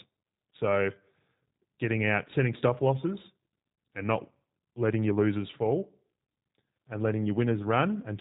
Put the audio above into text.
So, getting out, setting stop losses and not letting your losers fall and letting your winners run and